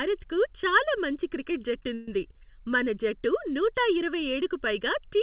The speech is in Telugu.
భారత్కు చాలా మంచి క్రికెట్ జట్టుంది. మన జట్టు నూట ఇరవయ్యేడుకు పైగా టీ